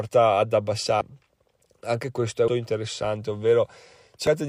porta ad abbassarsi, anche questo è interessante, ovvero cercate di